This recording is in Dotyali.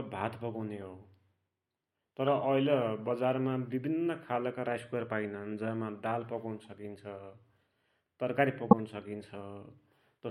भात पकुन्या हो । तर ऐल बजारमा विभिन्न खालका राइसकुकर पाइनान् । जैमा दाल पकुन सकिन्छ, तरकारी पकुन सकिन्छ,